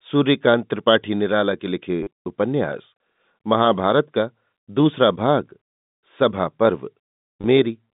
सूर्यकांत त्रिपाठी निराला के लिखे उपन्यास महाभारत का दूसरा भाग सभा पर्व मेरी